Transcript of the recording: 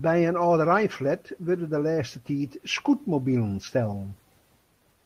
By in âldereinflat wurde de lêste tiid scootmobilen stellen.